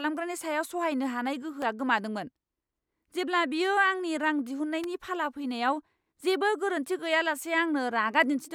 खालामग्रानि सायाव सहायनो हानाय गोहोआ गोमादोंमोन, जेब्ला बियो आंनि रां दिहुन्नायनि फाला फैनायाव जेबो गोरोन्थि गैयालासे आंनो रागा दिन्थिदोंमोन!